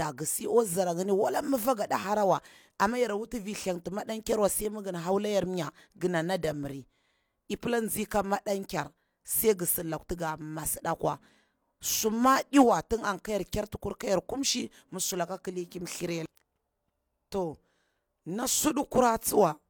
gir si wala mafa gaɗi harawa akwa zara ginwa amma yara wuti vir thlen madanke wa sai mi gan haula yar mwa gana ndadi miri, i pila nzi ka madan ker sai ngi sidi laku ta ga masɗa akwa suma ɗiwa tin an ka yor kertikur ka yar kumshi, mi sulaka akili ki mithiralada. To nna suɗu kura tsuwa